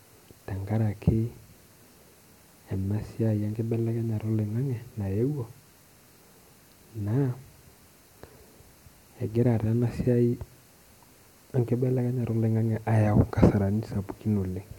tengaraki ena sia enkibelekenyata eloing'ang'e naewuo naa egira taa 3na siai enkibelekenyata eloing'ang'e ayau inkasarani sapukin oleng,